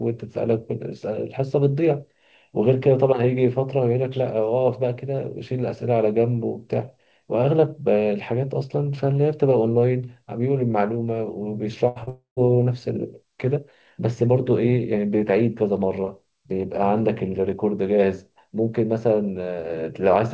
وانت تسألك الحصة بتضيع وغير كده طبعا هيجي فترة ويقول لك لا اقف بقى كده شيل الأسئلة على جنب وبتاع وأغلب آه، الحاجات أصلا فاللي هي بتبقى أونلاين عم بيقول المعلومة وبيشرحها هو نفس ال- كده بس برضو إيه يعني بتعيد كذا مرة بيبقى عندك الريكورد جاهز ممكن مثلا آه، لو عايز